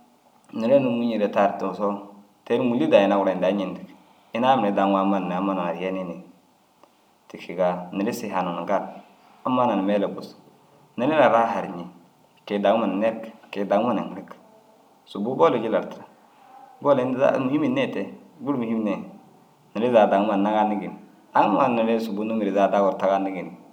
teere nûŋii ñire taar tigisoo te ru ŋûlli daa ina gura inda ru ñendigi. Inaa mire daŋoo amman na amma nuwaa ru yenii ni te kegaa neere siha numa gali. Amma numaa na meele ru busug. Neere na raaha ru ñii. Ke- i daguma na nerig ke- i daguma na ŋirig. Subuu boluu jillar tira bol ini duro ai ru muhim hinnei te? Buru muhim nee. Neere zaga daguma ru niganigi ni aŋ numa na sûbuu num ri zaga daguu ru tiganigi ni.